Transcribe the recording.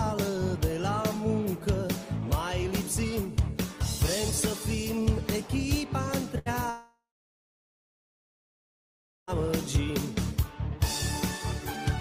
școală, de la muncă mai lipsim Vrem să fim echipa întreagă dezamăgim